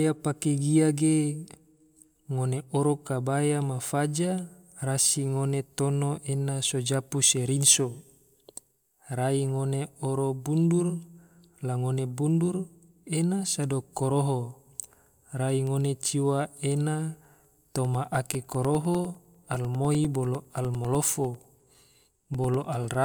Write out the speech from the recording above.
pake gia ge, ngone oro kanbaya ma faja, rasi ngone oro ena so japu se rinso, rai ngone bundur, bundur ena sodo koroho, rai ngone ciwa ena toma ake koroho, alamoi bolo ala malofo bolo ala